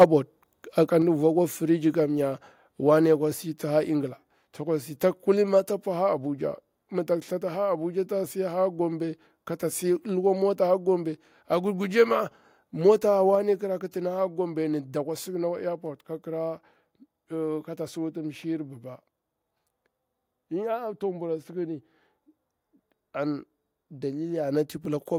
asot kaɗi ru akwa fridge kamnya wane akwa si tsa ha ingila, tsa kwa si, kulin ma tsa pwa a abuja mi tak thata a abuja tasi a gombe kata lukwa mota a gombe a gurguje ma'a a wane kira kitini a gombe ni dakwa sibila akwa airport kamnya kata si wut msir baba, eyaa to bura sikini. An adili anti pila